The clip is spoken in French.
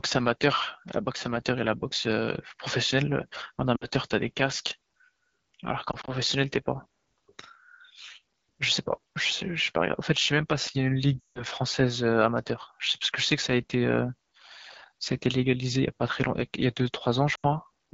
boxe amateur, la boxe amateur et la boxe euh, professionnelle. euh, En amateur, t'as des casques, alors qu'en professionnel, t'es pas. Je sais pas. Je sais, je sais pas. En fait, je sais même pas s'il y a une ligue française euh, amateur. Je sais, parce que je sais que ça a été, euh, ça a été légalisé il y a pas très longtemps, il y a deux, trois ans, je crois.